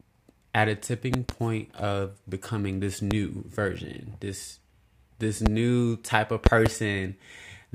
at a tipping point of becoming this new version, this this new type of person